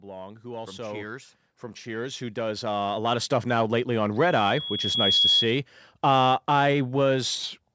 Long, who also From Cheers from Cheers, who does uh, a lot of stuff now lately on Red Eye, which is nice to see. Uh, I was